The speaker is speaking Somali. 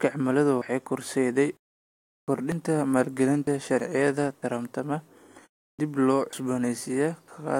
cimiladu waxay horseedaysaa kordhinta maalgelinta mashaariicda tamarta dib loo cusboonaysiin